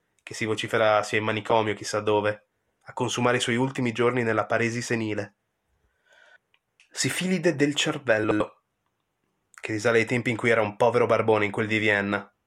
che si vocifera sia in manicomio chissà dove, a consumare i suoi ultimi giorni nella paresi senile. Sifilide del cervello, che risale ai tempi in cui era un povero barbone in quel di Vienna.